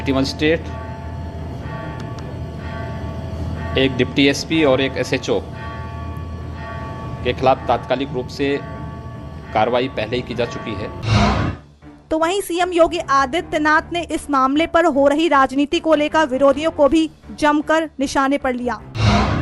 city magistrate एक deputy SP और एक एसएचओ के खिलाफ तात्कालिक रूप से कार्रवाई पहले ही की जा चुकी है तो वहीं सीएम योगी आदित्यनाथ ने इस मामले पर हो रही राजनीति को लेकर विरोधियों को भी जमकर निशाने पर लिया